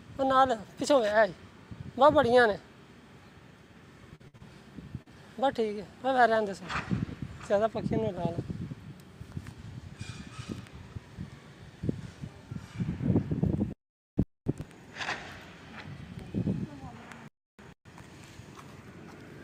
और नाल पिछों में है बस बड़िया ने बस ठीक है वह रहने दस ज़्यादा पक्षी नहीं डाल